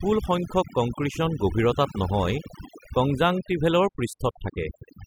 বিপুল সংখ্যক গভীৰতাত নহয়, কনজাংটিভেলৰ পৃষ্ঠত থাকে।